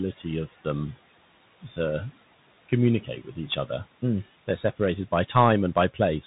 of them to communicate with each other. Mm. They're separated by time and by place,